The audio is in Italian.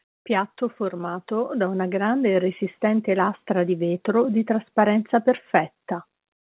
Piatto formato da una grande e resistente lastra di vetro di trasparenza perfetta.